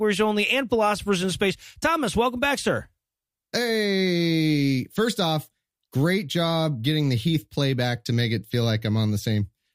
Inquiries Only, and Philosophers in Space. Thomas, welcome back, sir. Hey, first off, great job getting the Heath playback to make it feel like I'm on the same